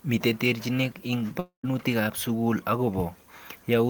Mite terchinek ing panganutik ap sukul akopo